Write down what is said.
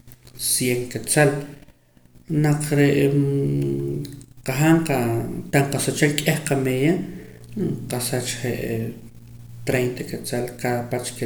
cien quetzal naq re' qajaam qaa ntah nqasacham k'eh qameeya nqasach je'ee treinta quetzal kaad pach ke